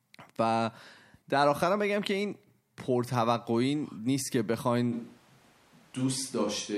و در آخرم بگم که این پرتوقعی نیست که بخواین دوست داشته